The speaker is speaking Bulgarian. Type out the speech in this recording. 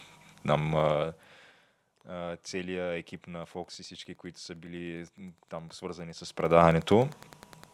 там, целия екип на Fox и всички, които са били там свързани с предаването.